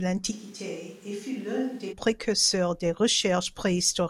l'Antiquité et fut l'un des précurseurs des recherches préhistoriques.